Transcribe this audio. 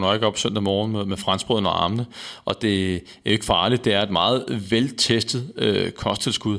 ikke op søndag morgen med, med franskbrød og armene. Og det er ikke farligt. Det er et meget veltestet øh, kosttilskud.